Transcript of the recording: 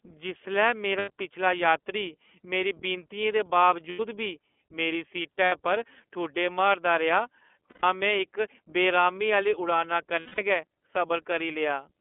जिसलै मेरा पिछला यात्री मेरी विनतियें दे बावजूद बी मेरी सीटै पर ठुड्डे मारदा रेहा में इक बेरामी आह्‌ली उड़ाना गै सबर करी लेआ।